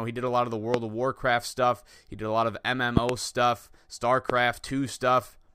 he did a lot of the World of Warcraft stuff. He did a lot of MMO stuff, StarCraft 2 stuff.